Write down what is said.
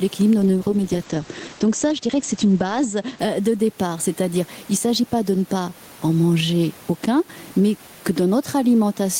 l'équilibre de nos neuromédiateurs. Donc ça, je dirais que c'est une base euh, de départ, c'est-à-dire il ne s'agit pas de ne pas en manger aucun, mais que dans notre alimentation,